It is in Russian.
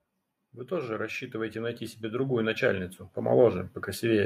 Вы тоже рассчитываете найти себе другую начальницу, помоложе, покрасивее.